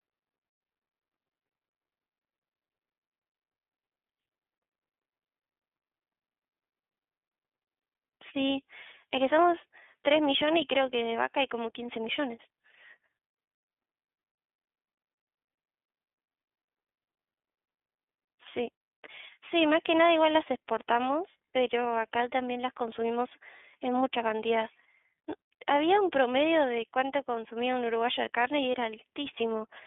Sí, es que somos 3 millones y creo que de vaca hay como 15 millones. Sí, sí, más que nada igual las exportamos, pero acá también las consumimos en mucha cantidad. Había un promedio de cuánto consumía un uruguayo de carne y era altísimo.